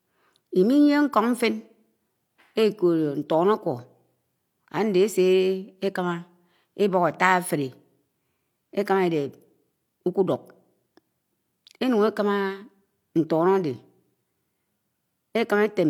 ímiyie ñko̱n ñfén èko̱lo̱ ńto̱n okú, áde ése ékam̄a ébo̱k átta áfele, èkaría élep ñkudúk, énun ékam̄a ñton áde, èkamà etém